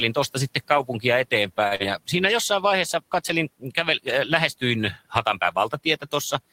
tuosta sitten kaupunkia eteenpäin ja siinä jossain vaiheessa katselin, kävel, lähestyin Hatanpään valtatietä tuossa,